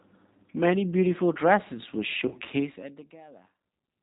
many beautiful dresses were showcased at the gala